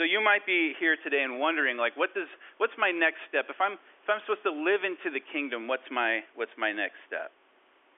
you might be here today and wondering, like, what does what's my next step? If I'm if I'm supposed to live into the kingdom, what's my what's my next step?